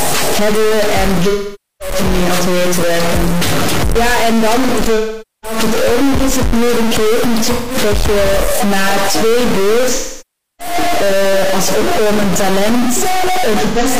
hebben en heel om in je atelier te werken. Ja, en dan het ook nog eens het nieuwe decreet natuurlijk dat je na twee beurzen eh, als opkomend talent